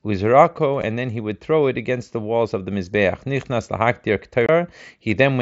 Uzrako, and then he would throw it against the walls of the Mizbeach. Nichnas lahakdir k'teres shachar. He then